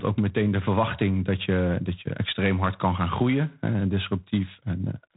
ook meteen de verwachting dat je, dat je extreem hard kan gaan groeien. Eh, disruptief en een